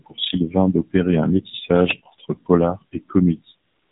pour Sylvain d'opérer un métissage entre polar et comédie.